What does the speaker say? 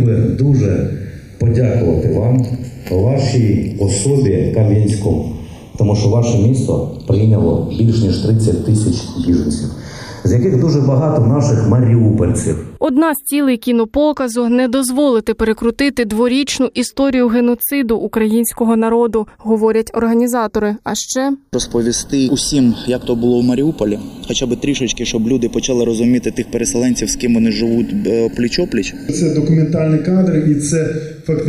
би дуже подякувати вам вашій особі Кам'янському тому що ваше місто прийняло більш ніж 30 тисяч біженців, з яких дуже багато наших маріупольців. Одна з цілей кінопоказу не дозволити перекрутити дворічну історію геноциду українського народу, говорять організатори. А ще розповісти усім, як то було в Маріуполі, хоча б трішечки, щоб люди почали розуміти тих переселенців, з ким вони живуть е, пліч-опліч. Це документальні кадри, і це